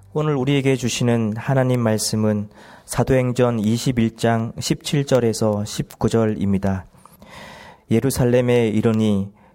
오늘 우리에게 주시는 하나님 말씀은 사도행전 21장 17절에서 19절입니다. 예루살렘에 이르니